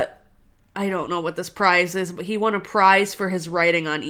I don't know what this prize is, but he won a prize for his writing on